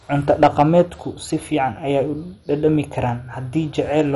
Cunto-dhaqameedku si fiican ayay u dhadhami karaan haddii jacayl